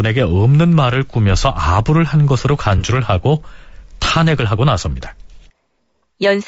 없는 말을 꾸며서 아부를 한 것으로 간주를 하고 탄핵을 하고 나섭니다. 연산